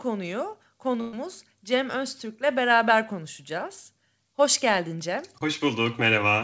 konuyu konuğumuz Cem Öztürk'le beraber konuşacağız. Hoş geldin Cem. Hoş bulduk, merhaba.